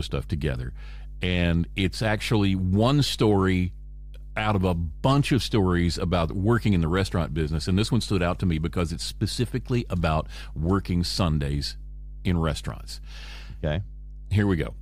stuff together, and it's actually one story out of a bunch of stories about working in the restaurant business. And this one stood out to me because it's specifically about working Sundays in restaurants. Okay. Here we go.